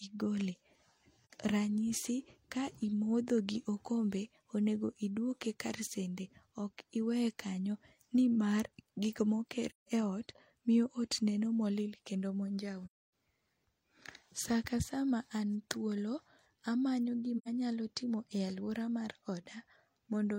igole ranyisi, ka imodho gi okombe onego idwoke kar sende ok iwe kanyo nimar gik ma okere e ot miyo ot neno ma olil kendo maonjawni. Sa ka sa ma an thuolo aneno gi anya timo e aluora mar oda mondo